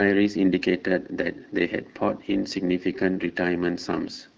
retirees indicated that they had poured in significant retirement sums